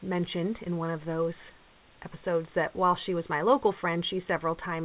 mentioned in one of those episodes that while she was my local friend, she several times